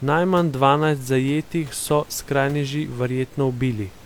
Najmanj dvanajst zajetih so skrajneži verjetno ubili.